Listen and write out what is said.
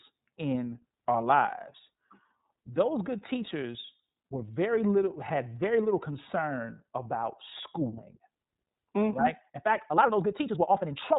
in our lives, those good teachers were very little had very little concern about schooling. Mm-hmm. Right? In fact, a lot of those good teachers were often in trouble